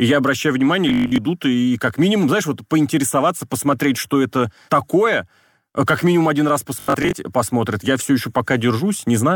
И я обращаю внимание, люди идут и и как минимум, знаешь, вот поинтересоваться, посмотреть, что это такое, э, как минимум один раз посмотреть, посмотрит. Я все еще пока держусь, не знаю.